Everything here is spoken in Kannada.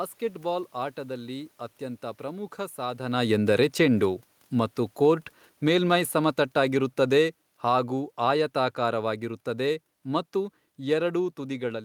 ಬಾಸ್ಕೆಟ್ಬಾಲ್ ಆಟದಲ್ಲಿ ಅತ್ಯಂತ ಪ್ರಮಖ ಸಾಧನ ಎಂದರೆ ಚೆಂಡು ಮತ್ತು ಕೋರ್ಟ್, ಮೇಲ್ಮೈ ಸಮತಟ್ಟಾಗಿರುತ್ತದೆ ಹಾಗೂ ಆಯತಾಕಾರವಾಗಿರುತ್ತದೆ ಮತ್ತು ಎರಡೂ ತುದಿಗಳಲ್ಲಿ